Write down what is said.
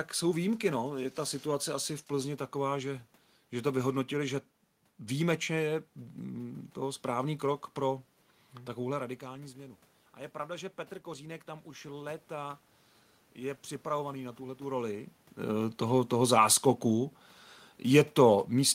jsou výjimky, no. Je ta situace asi v Plzni taková, že, že to vyhodnotili, že výjimečně je to správný krok pro takovouhle radikální změnu. A je pravda, že Petr Kořínek tam už leta je připravovaný na tuhle tu roli eh, toho, toho záskoku. Je to místní